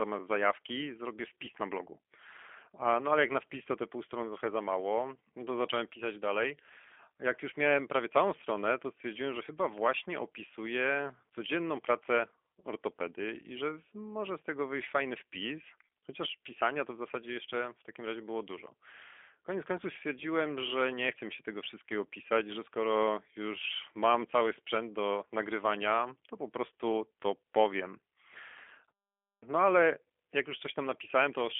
zamiast zajawki zrobię wpis na blogu. No ale jak na wpis to te pół strony trochę za mało, no to zacząłem pisać dalej. Jak już miałem prawie całą stronę, to stwierdziłem, że chyba właśnie opisuję codzienną pracę ortopedy i że może z tego wyjść fajny wpis, chociaż pisania to w zasadzie jeszcze w takim razie było dużo. Koniec końców stwierdziłem, że nie chcę mi się tego wszystkiego pisać, że skoro już mam cały sprzęt do nagrywania, to po prostu to powiem. No ale jak już coś tam napisałem, to